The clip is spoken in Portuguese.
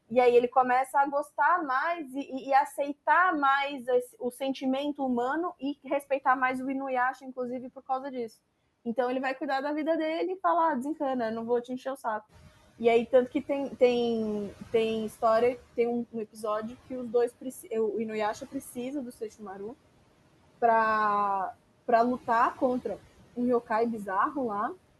E aí ele começa a gostar mais e, e- e aceitar mais esse- o sentimento humano e respeitar mais o Inuyasha, inclusive, por causa disso. Então ele vai cuidar da vida dele e falar, ah, desencana, eu não vou te encher o saco. E aí, tanto que tem, tem, tem história, tem um, um episódio que os dois, preci- o Inuyasha precisa do Sesshomaru pra, pra lutar contra um yokai bizarro lá.